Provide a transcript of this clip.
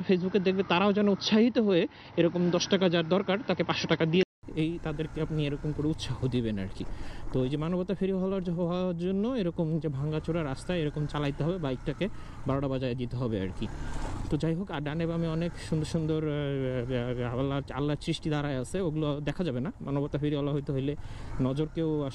ফেসবুকে দেখবে তারাও যেন উৎসাহিত হয়ে এরকম দশ টাকা যার দরকার তাকে পাঁচশো টাকা দিয়ে দেয় এই তাদেরকে আপনি এরকম করে উৎসাহ দিবেন আর কি তো ওই যে মানবতা ফেরি হলার হওয়ার জন্য এরকম যে ভাঙ্গাচোরা রাস্তায় এরকম চালাইতে হবে বাইকটাকে বারোটা বাজায় দিতে হবে আর কি তো যাই হোক আর ডানে বামে অনেক সুন্দর সুন্দর আল্লাহ আল্লাহ সৃষ্টি দাঁড়ায় আছে ওগুলো দেখা যাবে না মানবতা ফেরিওয়ালা হইতে হইলে নজরকেও